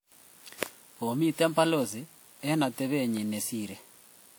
Komiten Pelosi '' en atebenyin nesire''